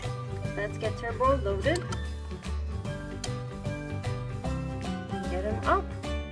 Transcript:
get turbo loaded. And get him up.